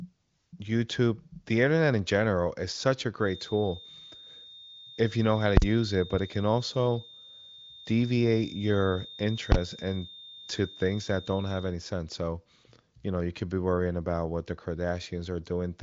YouTube, the internet in general is such a great tool if you know how to use it, but it can also deviate your interest into things that don't have any sense. So, you know, you could be worrying about what the Kardashians are doing,